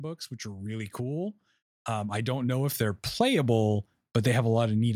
books, which are really cool. Um, I don't know if they're playable, but they have a lot of neat